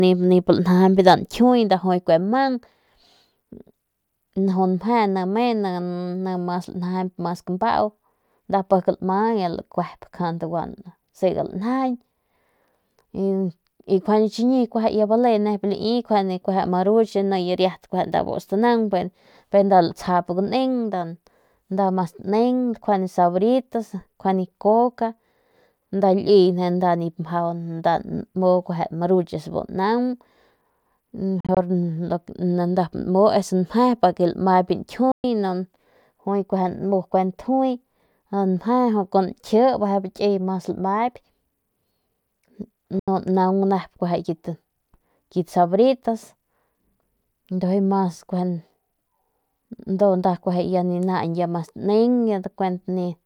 mas cabau pok lma kjan siga lanjajiñ asta ke ganjua pero chi ya lii ki maruchan ya ni biu stanan pero ni biu nip paik nda mas lnin kjuende sabritas kjuende coca nda liey nip mjau deru lnan mejor nep nmu es mje nmaip nkijiuy ntjui amje con kie no nan kit sabritas ndoji mas kuje mas tnin